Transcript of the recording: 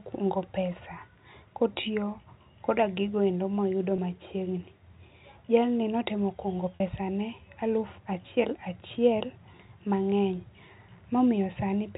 kungo pesa ka otiyo koda gigoendo moyudo machiegni. Jlni notemo kungo pesa ne aluf achiel achiel mangeny momiyo sani